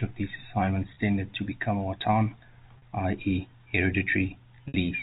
of these assignments tended to become a 'watan' i e, hereditary lease.